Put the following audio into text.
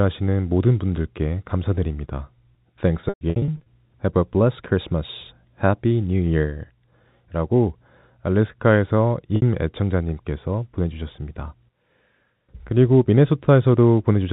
일하시는 모든 분들께 감사드립니다. Thanks again. Have a blessed Christmas. Happy New Year. 라고 알래스카에서 임 애청자님께서 보내주셨습니다. 그리고 미네소타에서도